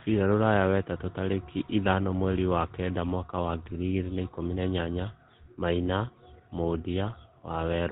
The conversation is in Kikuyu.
mũbĩra rũraya wetatũ tarĩkĩ ĩthano mwerĩ wa Kenda mwaka wa ngĩrĩ ĩgĩrĩ na ĩkumi na inyanya: maina, mundia ,waweru,